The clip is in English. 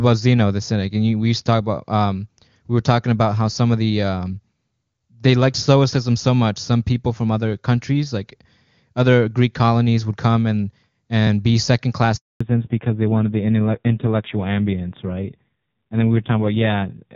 about Zeno the cynic, and you, we used to talk about um we were talking about how some of the um they liked Stoicism so much. Some people from other countries like other Greek colonies would come and and be second class citizens because they wanted the intellectual ambience, right? And then we were talking about yeah,